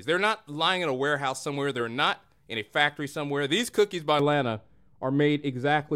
They're not lying in a warehouse somewhere, they're not in a factory somewhere. These cookies by Lana are made exactly